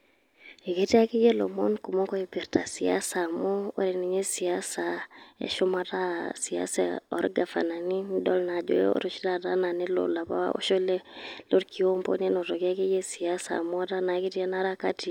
Eketii akeyie ilomon kumok oipirta siasa amu, ore ninye siasa eshumata a siasa orgavanani, nidol najo ore oshi taata ana nelo alapa osho lorkiompo, nenotoki akeyie siasa amu etaa naa ketii enara kati